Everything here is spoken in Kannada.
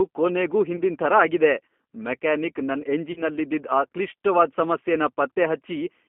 ಕೊನೆಗೂ ಹಿಂದಿನ್ ಥರ ಆಗಿದೆ. ಮೆಕ್ಯಾನಿಕ್ ನನ್ ಎಂಜಿನಲ್ಲಿದ್ದಿದ್ ಆ ಕ್ಲಿಷ್ಟವಾದ್ ಸಮಸ್ಯೆನ ಪತ್ತೆಹಚ್ಚಿ